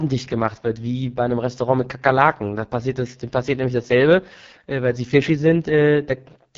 dicht gemacht wird, wie bei einem Restaurant mit Kakerlaken. Da passiert das, dem passiert nämlich dasselbe, äh, weil sie fishy sind, äh, da,